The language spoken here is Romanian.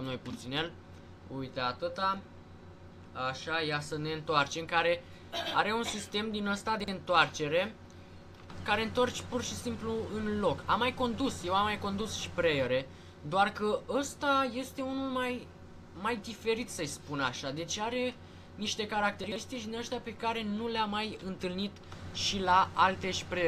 noi puținel. Uite atâta. Așa, ia să ne întoarcem, care are un sistem din ăsta de întoarcere care întorci pur și simplu în loc. Am mai condus, eu am mai condus și preiere, doar că ăsta este unul mai, mai diferit să-i spun așa. Deci are niște caracteristici din ăștia pe care nu le-am mai întâlnit și la alte spreieră.